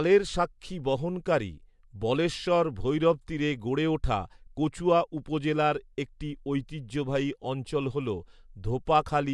কালেরস্বাক্ষী বহনকারী বলেশ্বর ভৈরবতীরে গড়ে উঠা কচুয়া উপজেলার একটিঐতিহ্যবাহী অঞ্চল হল ধোপাখালী